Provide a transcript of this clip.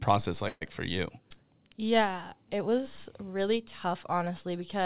process like for you? Yeah, it was really tough, honestly,